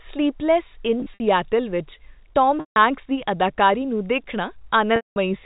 sleepless in Seattle ਵਿੱਚ Tom Hanks ਦੀ ਅਦਾਕਾਰੀ ਨੂੰ ਦੇਖਣਾ ਆਨੰਦਮਈ